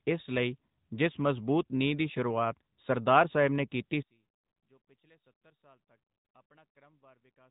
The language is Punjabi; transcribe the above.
ਇਸ ਲਈ ਜਿਸ ਮਜ਼ਬੂਤ ਨੀਂਹ ਦੀ ਸ਼ੁਰੂਆਤ ਸਰਦਾਰ ਸਾਹਿਬ ਨੇ ਕੀਤੀ ਸੀ, ਜੋ ਪਿਛਲੇ ਸੱਤਰ ਸਾਲ ਤੱਕ ਆਪਣਾ ਕ੍ਰਮਵਾਰ ਵਿਕਾਸ